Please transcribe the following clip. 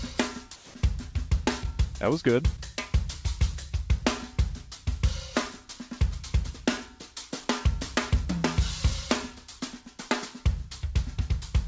That was good.